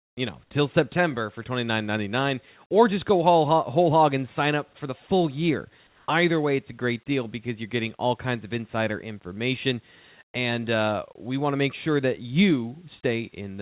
you know, till September for twenty nine ninety nine, or just go whole, whole hog and sign up for the full year. Either way, it's a great deal because you're getting all kinds of insider information, and uh, we want to make sure that you stay in